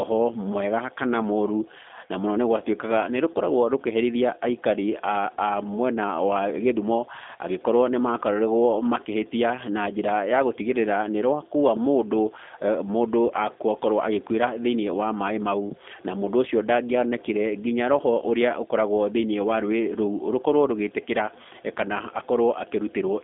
roho mwega kana mũũru, na mũno nĩ gwatuĩkaga nĩ rũkoragwo rũkĩherithia aikara a a mwena wa Kisumu, angĩkorwo nĩ makoragwo makĩhĩtia na njĩra ya gũtigĩrĩra nĩ rwakua mũndũ, mũndũ akorwo agĩkuĩra thĩiniĩ wa maĩ mau. Na mũndũ ũcio ndangĩonekire, nginya roho ũrĩa ũkoragwo thĩiniĩ wa rũĩ rũo, rũkorwo rũgĩtĩkĩra, kana akorwo akĩrutĩrwo